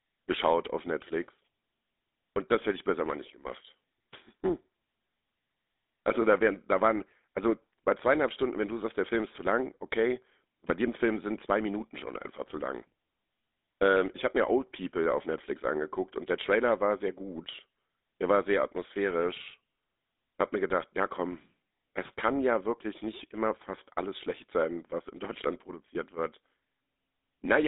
geschaut auf Netflix. Und das hätte ich besser mal nicht gemacht. Also da wären, da waren, also bei zweieinhalb Stunden, wenn du sagst, der Film ist zu lang, okay. Bei dem Film sind zwei Minuten schon einfach zu lang. Ähm, ich habe mir Old People auf Netflix angeguckt und der Trailer war sehr gut. Der war sehr atmosphärisch. Hab mir gedacht, na komm, es kann ja wirklich nicht immer fast alles schlecht sein, was in Deutschland produziert wird.